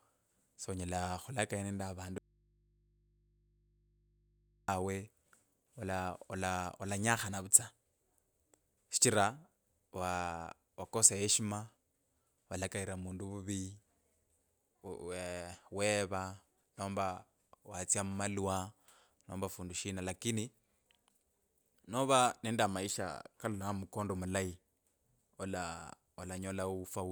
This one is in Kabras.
Sonyala khulakaya nende avandu tawe ola olanyakhana vutsa shichira wakosa heshima walakaila mundu ovuvi wuuu weva nomba watsie mumalwa nomba fundu shina lakini novaa nende maisha kali nende mkondo omulai ola aa nyola ufaule